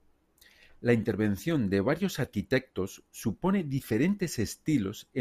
La intervención de varios arquitectos supone diferentes estilos